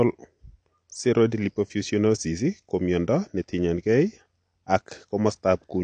ceroid lipofuscinosis ko miondo netinyegei ak komastab